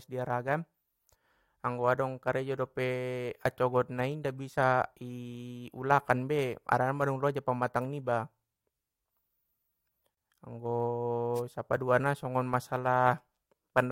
i aranggan anggo adong karejo dope incogottnai inda bisa i ulakan be harana mang loja pamatang niba, anggo sapaduana songon masalah